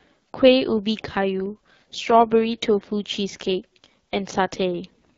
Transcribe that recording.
Kueh Ubi Kayu Strawberry Tofu Cheesecake and Satay